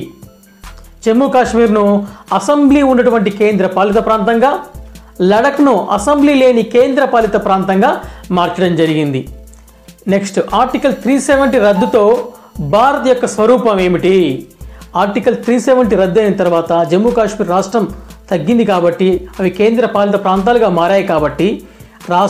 Jammu కాశ్మీర్ను assembly ఉన్నటువంటి కేంద్ర పాలిత ప్రాంతంగా లడఖ్ను అసెంబ్లీ లేని కేంద్ర పాలిత ప్రాంతంగా మార్చడం జరిగింది నెక్స్ట్ ఆర్టికల్ త్రీ సెవెంటీ రద్దుతో భారత్ యొక్క స్వరూపం ఏమిటి ఆర్టికల్ త్రీ సెవెంటీ రద్దు అయిన తర్వాత జమ్మూ కాశ్మీర్ రాష్ట్రం తగ్గింది కాబట్టి అవి కేంద్ర పాలిత ప్రాంతాలుగా మారాయి కాబట్టి